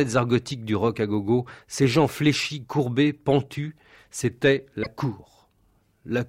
argotiques du rock à gogo, ces gens fléchis, courbés, pentus, c'était la cour. La